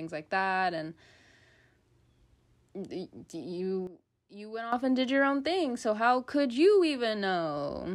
things like that and you you went off and did your own thing so how could you even know